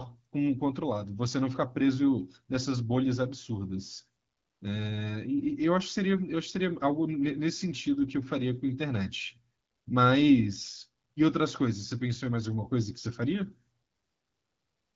com, com o outro lado. Você não ficar preso nessas bolhas absurdas. É, e- e eu acho que seria, eu acho que seria algo ne- nesse sentido que eu faria com a internet. Mas. E outras coisas? Você pensou em mais alguma coisa que você faria?